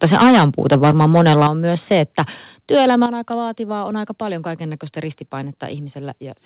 se ajanpuute varmaan monella on myös se, että työelämä on aika vaativaa, on aika paljon kaikennäköistä ristipainetta ihmisellä ja